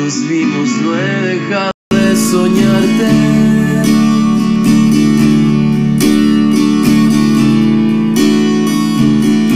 nos vimos no he dejado de soñarte.